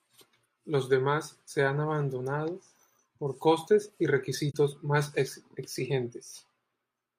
Los demás se han abandonado por costes y requisitos más exigentes.